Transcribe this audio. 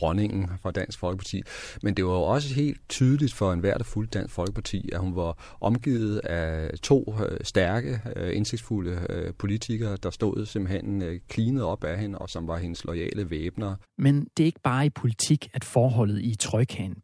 dronningen fra Dansk Folkeparti. Men det var jo også helt tydeligt for enhver, der fulgte Dansk Folkeparti, at hun var omgivet af to øh, stærke, øh, indsigtsfulde øh, politikere, der stod simpelthen øh, klinet op af hende, og som var hendes lojale væbner. Men det er ikke bare i politik, at forholdet i Trøjkagen,